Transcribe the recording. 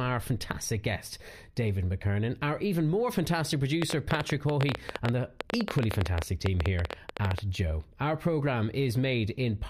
our fantastic guest, David McKernan, our even more fantastic producer, Patrick Hawhey, and the equally fantastic team here at Joe. Our program is made in